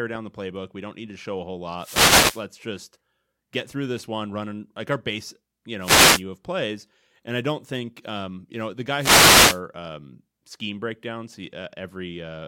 down the playbook. We don't need to show a whole lot. Let's let's just get through this one running like our base you know menu of plays and i don't think um you know the guy who does our um scheme breakdowns uh, every uh,